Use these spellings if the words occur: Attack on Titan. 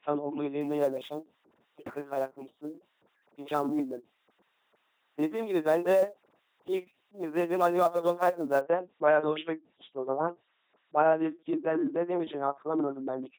omuriliğinde yerleşen bir kırk ayaklımsı bir canlıydı. Dediğim gibi ben de ilk izlediğim anime Attack on Titan zaten. Bayağı da hoşuma gitmişti o zaman. Bayağı da eskiden izlediğim için hatırlamıyordum yani.